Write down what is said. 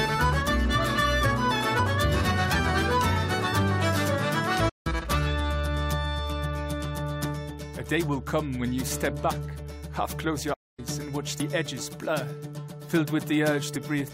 day will come when you step back, half close your eyes and watch the edges blur, filled with the urge to breathe